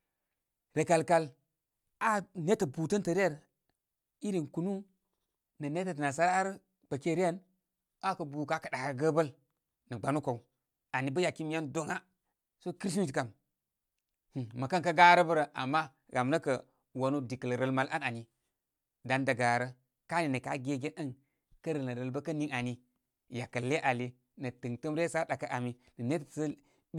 Rəkal kal aa, nétə butəntə rer, irin kunu, nétə tə nasara ar kpəke ren, aa kə bukə aa kə ɗakəgə gəbəl nə gba nu kaw. Ani bə yakimi yan doŋa. So kristimiti ka nin mə kən kə garə bə rə. Ama gam nə kə wanu dikəl rəl mal an ani dan da garə. Ká nini rə kə aa gegən ən kə rəl nə rəl bə kən nini ani yakəl ye ali nə tɨŋtəm ryə sə aa ɗakə ami nə nétə sə